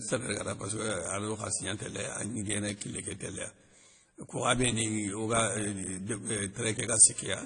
nte séré ragana passkeu ado khalssi gnan ntélé, an gniguéné kilé ké téla. Okou kha béni oga déb train ké ga sikiya.